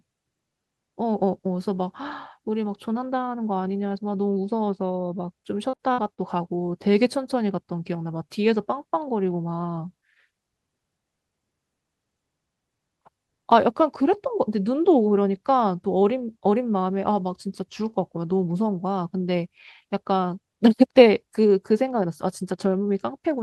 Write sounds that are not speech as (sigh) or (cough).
어어어 그래서 막 (gasps) 우리 막 조난당하는 거 아니냐 해서 막 너무 무서워서 막 좀 쉬었다가 또 가고 되게 천천히 갔던 기억나. 막 뒤에서 빵빵거리고 막 아, 약간 그랬던 거 같아. 눈도 오고 그러니까 또 어린, 어린 마음에 아, 막 진짜 죽을 것 같고 막 너무 무서운 거야. 근데 약간 (laughs) 난 그때 그, 그 생각이 났어. 아, 진짜 젊음이 깡패구나.